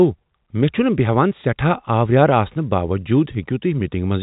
مے٘ چھٗنہٕ بیہان سیٹھاہ آوریر آسنہٕ باوجوُد ہیوكوٕ توہہِ میٹِنگہِ منز